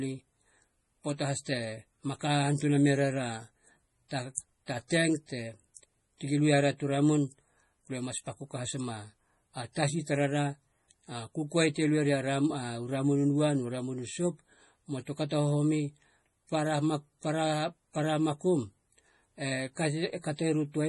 nei, ma sep nei tara a katuun te sikina, katuun te kamena u pinil i mou nen, katuun tema napun tatala haniga nei. A- alö na mos rusum balö tena tukakata nenei turu uarahana